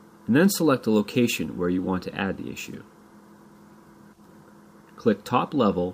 and then select the location where you want to add the issue. Click Top Level,